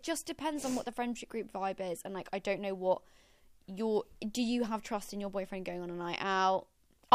just depends on what the friendship group vibe is, and like I don't know what your do you have trust in your boyfriend going on a night out?